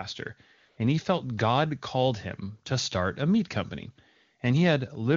pastor, and he felt God called him to start a meat company. And he had